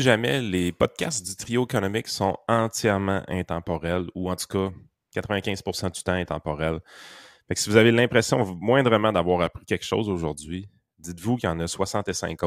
jamais, les podcasts du trio économique sont entièrement intemporels, ou en tout cas, 95% du temps intemporels. si vous avez l'impression moindrement d'avoir appris quelque chose aujourd'hui, dites-vous qu'il y en a 65